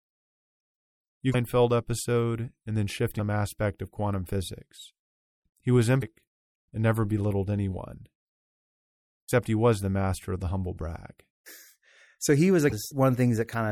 You Seinfeld episode and then shifting some aspect of quantum physics. He was empathetic and never belittled anyone, except he was the master of the humble brag. So he was a was one of the things that kind